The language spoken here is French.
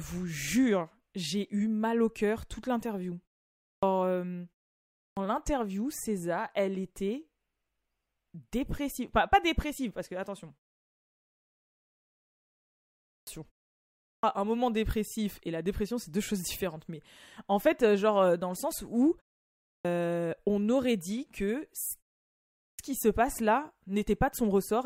vous jure, j'ai eu mal au cœur toute l'interview. Genre, euh, l'interview, César, elle était dépressive. pas dépressive, parce que, attention. Attention. Avoir un moment dépressif et la dépression, c'est deux choses différentes. Mais en fait, euh, genre, euh, dans le sens où on aurait dit que qui se passe là n'était pas de son ressort